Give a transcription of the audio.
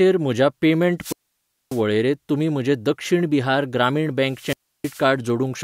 चेर म्हज्या पेमँट वळेरेंत तुमी म्हजें दक्षिण बिहार ग्रामीण बँक कार्ड जोडूंक